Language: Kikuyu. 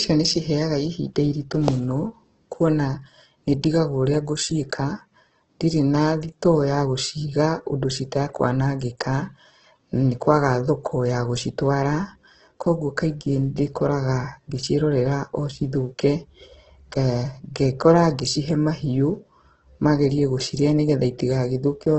icio nĩ ciheaga ihinda iritũ mũno, kuona nĩ ndigagwo ũrĩa ngũciĩka. Ndirĩ na thitoo ya gũciga ũndũ citakwanangĩka, nĩ kwaga thoko ya gũcitwara. Koguo kaingĩ nĩ ndĩkoraga ngĩciorera o cithũke, ngekora ngĩcihe mahiũ, magerie gũcirĩa nĩgetha itigagĩthũke